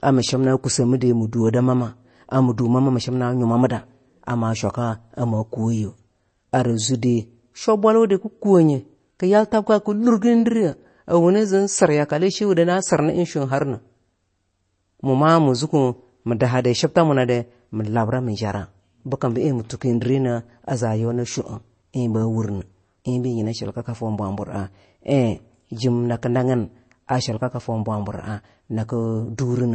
ar mii shimna kusse mii dii mii duwo da mamma ar mii duh mamma mii shimna nyumamidda ar ma shwaka ama kuwo yowoh ara zuddi shobbwawu dii kii kuwoyuwoh kii yal tabkan kii lurgindiruyeh a wundi zim sir na en sheaw harnaa muma mu zukkwa mii da hadi shibta wunadi mii labro mii jarah bikimbu en mii thukindireni a za yuna sheau enba wurneh enbi nyina en jem naki nagin a shilkaka fohbwabura en jem naki nagin a shilkaka foh bwabura nakie durineh